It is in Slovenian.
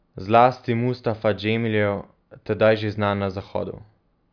Zlasti Mustafa Džemilev, tedaj že znan na Zahodu.